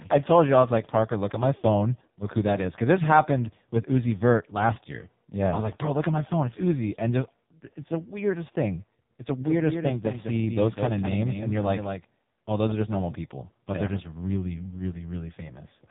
I told you, I was like, Parker, look at my phone. Look who that is. Because this happened with Uzi Vert last year. Yeah. I was like, bro, look at my phone. It's Uzi. And just, it's the weirdest thing. It's the weirdest thing to see those kind of names. And you're like, oh, those are just normal people, but Yeah. they're just really, really, really famous.